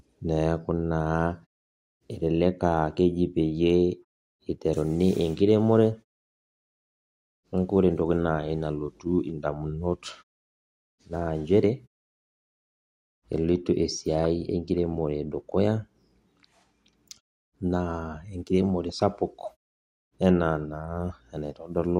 neaku na elelek aa keji peyie iteruni enkiremore neaku ore entoki nalotu ndamunot na nchere eloito esiai eramatare dukuya na enkiremore sapuk anaa naa